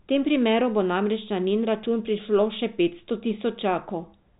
V tem primeru bo namreč na njen račun prišlo še petsto tisočakov.